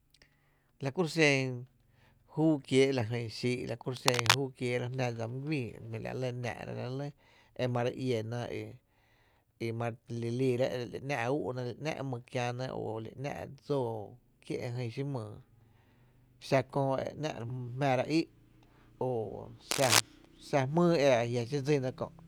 La kuro’ xen júu kiee’ jyn xii’ la kuro’ xen júu kieera jná dsa my güii e la lɇ náá’ra la lɇ e ma re iéna i ma re li líina e ‘nⱥ’ ú’na o mali ‘nⱥ’ my kiäna o li ‘nⱥ’ dsóo kié’ jy xi mýy xa köö e ‘nⱥ’ re jmⱥⱥra í’ o xa jmýy e a jia’ xi dsina kö